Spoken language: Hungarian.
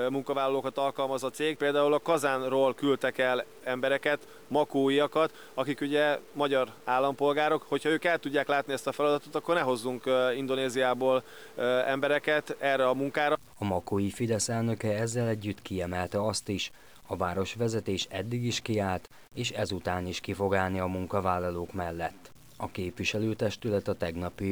munkavállalókat alkalmaz a cég. Például a Kazánról küldtek el embereket, makóiakat, akik ugye magyar állampolgárok, hogyha ők el tudják látni ezt a feladatot, akkor ne hozzunk Indonéziából igazából embereket erre a munkára. A Makói Fidesz elnöke ezzel együtt kiemelte azt is, a városvezetés eddig is kiállt, és ezután is ki fog állni a munkavállalók mellett. A képviselőtestület a tegnapi